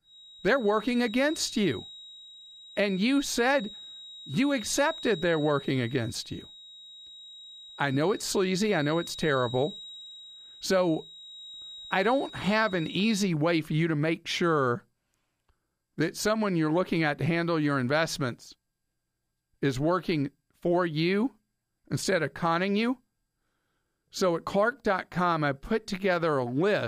they're working against you. And you said you accepted they're working against you. I know it's sleazy. I know it's terrible. So I don't have an easy way for you to make sure that someone you're looking at to handle your investments is working for you instead of conning you. So at Clark.com, I put together a list